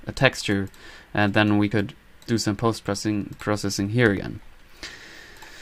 a texture and then we could do some post processing processing here again